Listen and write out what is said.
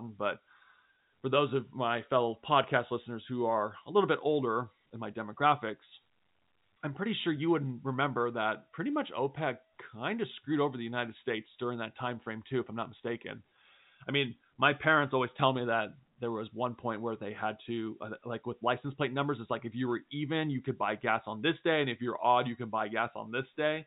but for those of my fellow podcast listeners who are a little bit older in my demographics, I'm pretty sure you would remember that pretty much OPEC kind of screwed over the United States during that time frame too, if I'm not mistaken. I mean, my parents always tell me that there was one point where they had to uh, like with license plate numbers. It's like if you were even, you could buy gas on this day, and if you're odd, you can buy gas on this day.